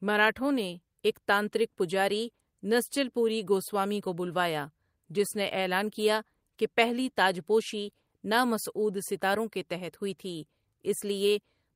مراٹھوں نے ایک تانترک پجاری نسچل پوری گوسوامی کو بلوایا، جس نے اعلان کیا کہ پہلی تاجپوشی نامسعود ستاروں کے تحت ہوئی تھی اس لیے